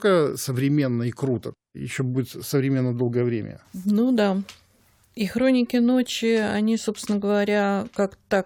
настолько современно и круто. Еще будет современно долгое время. Ну да. И «Хроники ночи», они, собственно говоря, как